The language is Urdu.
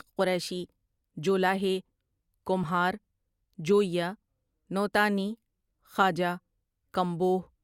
قریشی، جولاہے، کمہار، جوئیہ، نوتانی، خواجہ ، کمبوہ